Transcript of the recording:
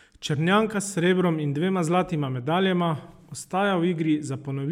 Črnjanka s srebrom in dvema zlatima medaljama, ostaja v igri za